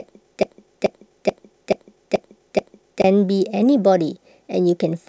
can be anybody and you can